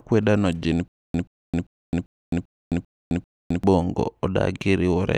akwedano Jean Bongo adagi riwore